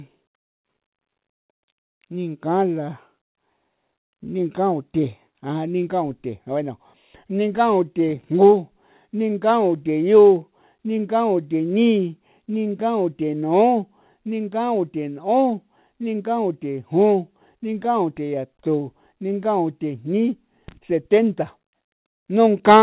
ninka la, ninkau the aja ninkau the a bueno ninkau the jngu, ninkau the yu, ninkau the ni, ninkau the nu, ninkau the n'on, ninkau the jon, ninkau the yatu, ninkau the jni, setenta nunkan.